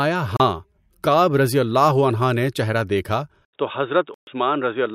ہاں، کعب رضی اللہ عنہ نے چہرہ دیکھا تو حضرت عثمان رضی